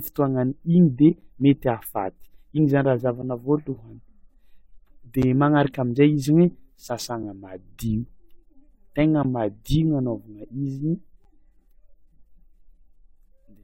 am'fotoagnan'ny igny de mety hahafaty igny zany raha zahavana voalohany de magnaraka amin-jay izy ny hoe sasagna madio tegna madio agnanaovagna iziny, de